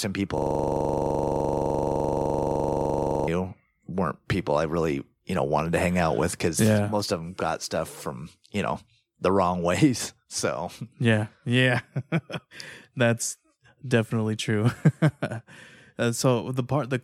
some people knew weren't people I really, you know, wanted to hang out with because yeah. most of them got stuff from, you know, the wrong ways. So yeah, yeah, that's definitely true. uh, so the part, the